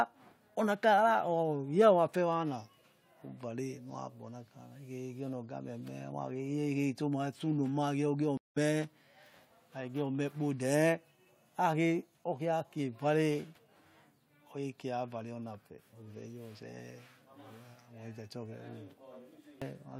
orarere them makheyq orariyor khereme ra etchi makhei ruro yerr onu were because era care era etsor rar